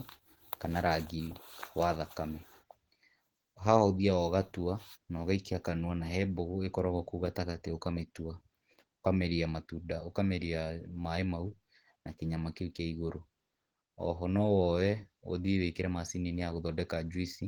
kana rangi wa thakame. Haha ũthiaga ũgatua nogaikia kanua na he mbũgũ ĩkoragwo kũu gatagatĩ ũkamĩtua. Ũkameria matunda, ũkameria maaĩ mau na kĩnyama kĩu kĩa igũrũ. Oho nowoe ũthiĩ wĩkĩre macini-inĩ ya gũthondeka njuici,